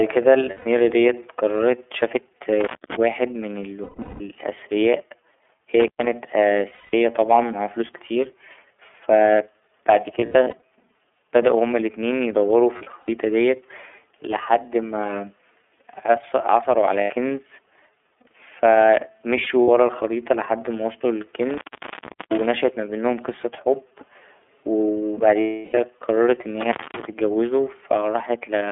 كده الأميرة ديه قررت شافت واحد من اللي هما الأثرياء هي كانت ثرية طبعا معاها فلوس كتير فا بعد كده بدأوا هما الأتنين يدوروا في الخريطة دي لحد ما عثـ ـ عثروا على كنز فا مشيوا ورا الخريطة لحد ما وصلوا للكنز ونشأت ما بينهم قصة حب وبعد قررت إن هي تتجوزه فا راحت